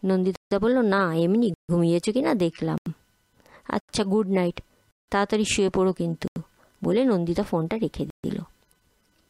নন্দিতা বলল না এমনি ঘুমিয়েছো কি না দেখলাম আচ্ছা গুড নাইট তাড়াতাড়ি শুয়ে পড়ো কিন্তু বলে নন্দিতা ফোনটা রেখে দিল